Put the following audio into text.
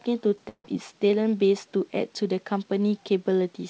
to tap its talent base to add to the company's capabilities